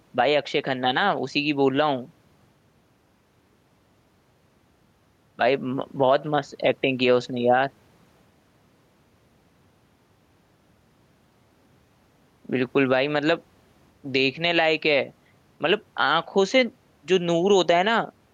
भाई अक्षय खन्ना ना उसी की बोल रहा हूँ भाई म- बहुत मस्त एक्टिंग की है उसने यार बिल्कुल भाई मतलब देखने लायक है मतलब आंखों से जो नूर होता है ना